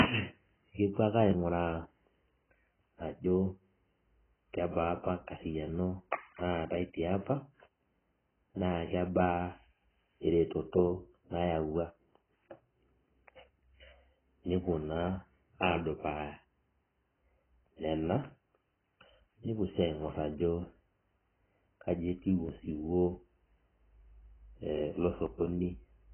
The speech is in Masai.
kepuo ake ainguraa ajo kebaa enkarino naatae tiapa na kebaa eretoto nayawua, nepuo na adupaa nona mepuo si aingur ajo ka etiu osiwuo losokoni